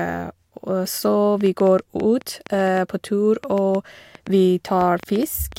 Og så vi går ut på tur, og vi tar fisk.